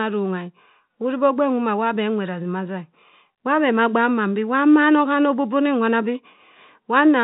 rongha e. Ohari beh ogbe nwo weh nwerr assima assah eh. Waa beh naa gbak mena bii wa mmano hana abubun nwana bii wa nna